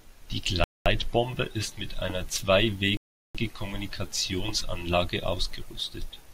Die Gleitbombe ist mit einer Zwei-Wege-Kommunikationsanlage ausgerüstet.